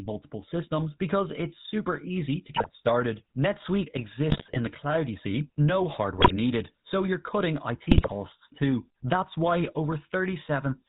multiple systems because it's super easy to get started. NetSuite exists in the cloud, you see, no hardware needed. So you're cutting IT costs too. That's why over 37,000